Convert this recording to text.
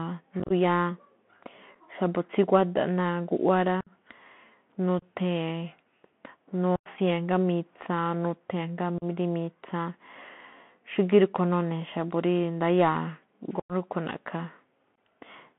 xa̱bo̱ tsí guáda̱ꞌ ná guꞌwáá ra. Nuthee̱n, nusiee̱n ajngáa mitsaan, nuthée̱n ajngáa rí mitsaan. Xúgíí rúꞌkhue̱n nune̱ xa̱bo̱ rí ndayáa̱ go̱nꞌ rúꞌkhue̱n na̱ꞌkha̱,